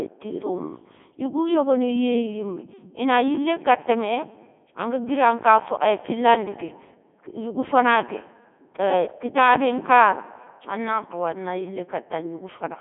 ti rémou. Yougou yogo ni yéye yimé i na yilé kata mé. An ga giri an ka filandi ké, yougou fana ké kitabé nkara an na nkhawa an nan yilé katan gnougou fana.